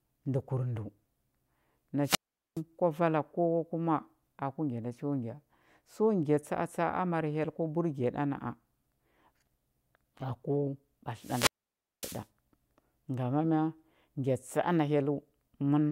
ndəkurndəu kwa vala kowa kuma aku ngya nda cho ngya so ngya tsa atsa a mar hyell kwa burge ɗa na a aku ɓatlə ngama mya ngya tsa a na hyelləu mənakə